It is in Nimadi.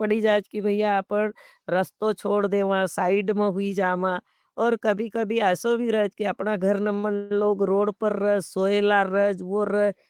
पड़ी जाएच्छी बहिया अपन रस्तो छोड़ देवा, साइड में हुई जामा। और कभी-कभी ऐसो भी रहेज। की अपना घर नमन लोग रोड पर भी सोयल राज।